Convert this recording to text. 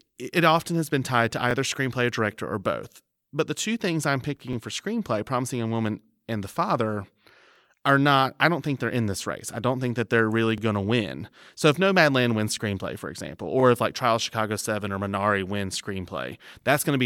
it often has been tied to either screenplay or director or both. But the two things I'm picking for screenplay, Promising a Woman and The Father, are not, I don't think they're in this race. I don't think that they're really going to win. So if Nomadland wins screenplay, for example, or if like Trial Chicago 7 or Minari wins screenplay, that's going to be